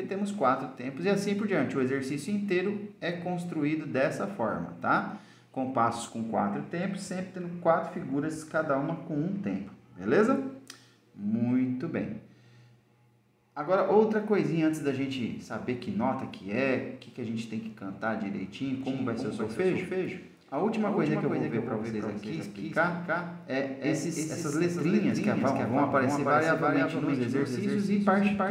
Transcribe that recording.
temos quatro tempos e assim por diante. O exercício inteiro é construído dessa forma, tá? passos com quatro tempos, sempre tendo quatro figuras, cada uma com um tempo, beleza? Muito bem. Agora, outra coisinha antes da gente saber que nota que é, o que, que a gente tem que cantar direitinho, como vai ser o solfejo, a última coisa que eu vou ver para vocês aqui explicar é, esses, essas letrinhas que vão aparecer variavelmente nos exercícios e partituras,